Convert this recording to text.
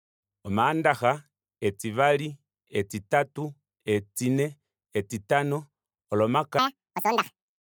Omandaxa etivali etitatu etine etitano olomakaya osondaxa